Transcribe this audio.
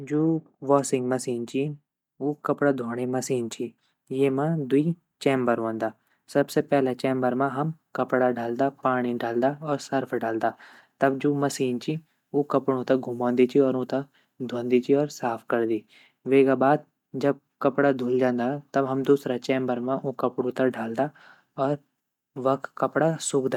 जू washing machine ची ऊ कपड़ा ध्वोंणे मशीन ची येमा द्वि चैम्बर वोंदा सबसे पहला चैम्बर म हम कपड़ा डालदा पाणी डालदा और सर्फ डालदा तब जू मशीन ची ऊ कपड़ू त घुमोंदी ची और ऊँ त ध्वोंदी ची और साफ़ करदी वेगा बाद जब कपड़ा धूल जंदा तब हम दूसरा चैम्बर म ऊँ कपड़ू त डालदा और वख़ कपड़ा सुखदा